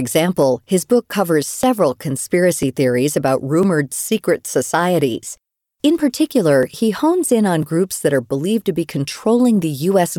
example, his book covers several conspiracy theories about rumored secret societies. In particular, he hones in on groups that are believed to be controlling the U.S.